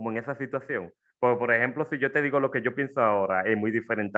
como en esa situación. Por, por ejemplo, si yo te digo lo que yo pienso ahora, es muy diferente a lo que